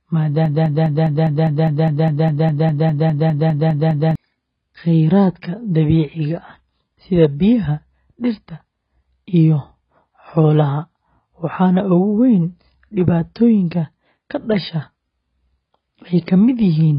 maadaama khayraadka dabiiciga ah sida biyaha, dhirta, iyo xoolaha, waxaana ugu weyn dhibaatooyinka ka dhasha ay ka mid yihiin